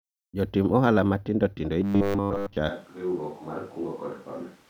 Jotim ohala matindo tindo ijiwo mondo ochak riwruok mar kungo kod hola